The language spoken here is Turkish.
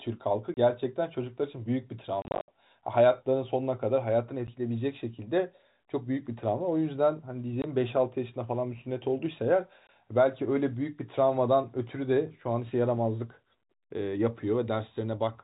Türk halkı gerçekten çocuklar için büyük bir travma. Hayatlarının sonuna kadar hayatını etkileyebilecek şekilde çok büyük bir travma. O yüzden hani diyeceğim beş 6 yaşında falan bir sünnet olduysa eğer belki öyle büyük bir travmadan ötürü de şu an işe yaramazlık e, yapıyor ve derslerine